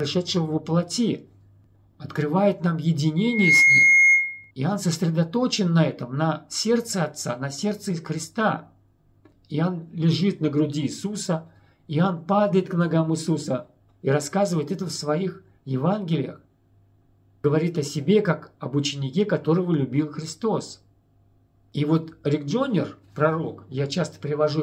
пришедшего во плоти. Открывает нам единение с Ним. Иоанн сосредоточен на этом, на сердце Отца, на сердце Христа. Иоанн лежит на груди Иисуса, Иоанн падает к ногам Иисуса и рассказывает это в своих Евангелиях говорит о себе как об ученике, которого любил Христос. И вот Рик Джонер, пророк, я часто привожу